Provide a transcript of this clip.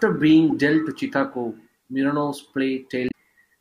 being dealt to Chicago, Mironov's play tailed